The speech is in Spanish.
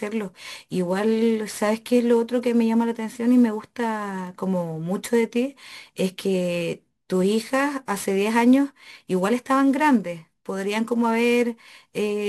hacerlo. Igual, ¿sabes qué es lo otro que me llama la atención y me gusta como mucho de ti? Es que tus hijas hace 10 años igual estaban grandes. Podrían como haber eh,